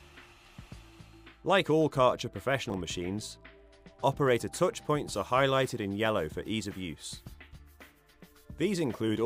Like all Karcher professional machines, operator touch points are highlighted in yellow for ease of use. These include